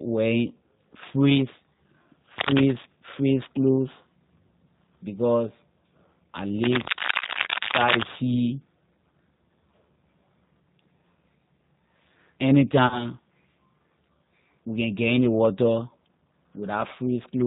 wearing freez- freeze sleeve clothes because I live side ley sea anytime we can get in ley water with la freeze